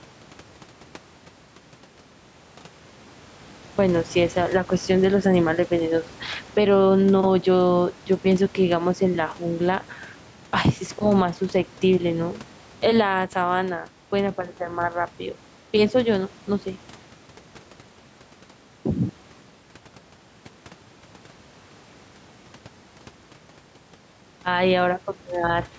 Bueno, sí, esa la cuestión de los animales venenosos, pero no, yo, yo pienso que digamos en la jungla, ay, sí es como más susceptible, ¿no? En la sabana pueden aparecer más rápido. Pienso yo, ¿no? No sé. Ay, ahora porque me va a